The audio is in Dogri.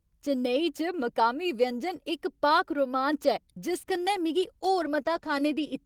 चेन्नई च मकामी व्यंजन इक पाक रोमांच ऐ जिस कन्नै मिगी होर मता खाने दी